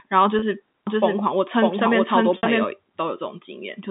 然后就是疯狂，我身身边超多朋友都有这种经验，就